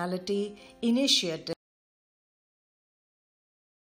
originality, initiative,